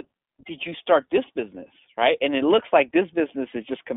did you start this business, right? And it looks like this business is just